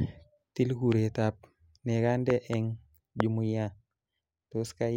Til kuretab nekandenee eng Jumia, tos